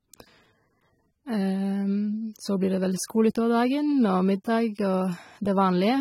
Så blir det vel skole utover dagen og middag og det vanlige.